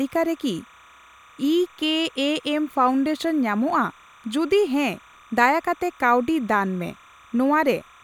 ᱛᱟᱞᱤᱠᱟᱨᱮ K I K M foundation ᱧᱟᱢᱚᱜᱼᱟ, ᱡᱩᱫᱤ ᱦᱮᱸ ᱫᱟᱭᱟᱠᱟᱛᱮ ᱠᱟᱹᱣᱰᱤ ᱫᱟᱱ ᱢᱮ ᱾ ᱱᱚᱣᱟᱨᱮ